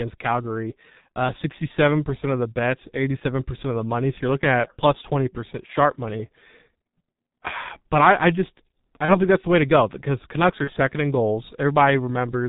against Calgary. Uh, 67% of the bets, 87% of the money. So you're looking at plus 20% sharp money. But I, I just, I think that's the way to go because Canucks are second in goals. Everybody remembers